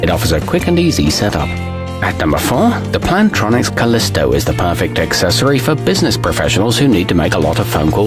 It offers a quick and easy setup. At number 4, the Plantronics Calisto is the perfect accessory for business professionals who need to make a lot of phone calls